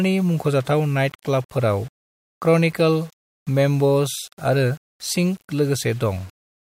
मुंख'जाथाव night क्लबफोराव chronicle, मैम्बोस आरो सिंक लोगोसे दं।